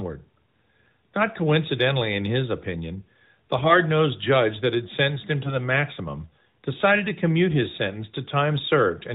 Not coincidentally, in his opinion, the hard nosed judge that had sentenced him to the maximum decided to commute his sentence to time served, and